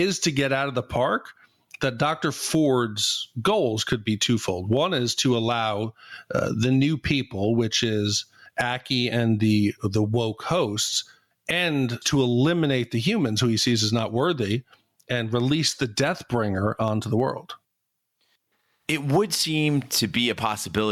is to get out of the park? That Dr. Ford's goals could be twofold. One is to allow uh, the new people, which is Aki and the the woke hosts, and to eliminate the humans who he sees as not worthy, and release the Deathbringer onto the world it would seem to be a possibility